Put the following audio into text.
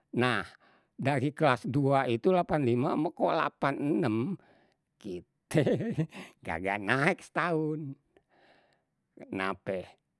nah dari kelas dua itu lapan lima ama ko lapan enem kite kagak naek setaun, kenape